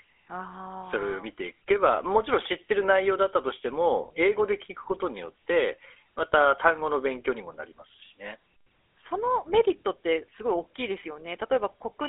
それを見ていけば、もちろん知ってる内容だったとしても、英語で聞くことによって、また単語の勉強にもなりますしね。そのメリットってすごい大きいですよね。例えば国